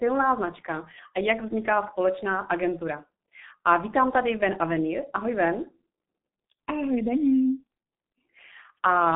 silná značka a jak vzniká společná agentura. A vítám tady Ven Avenir. Ahoj Ven. Ahoj Dani. A